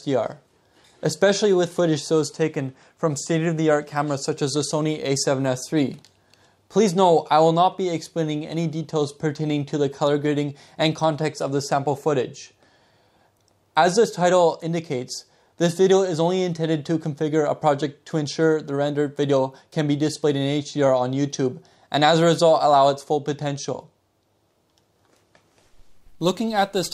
SDR, especially with footage as taken from state-of-the-art cameras such as the Sony a7S III. Please note, I will not be explaining any details pertaining to the color grading and context of the sample footage. As this title indicates, this video is only intended to configure a project to ensure the rendered video can be displayed in HDR on YouTube, and as a result allow its full potential. Looking at this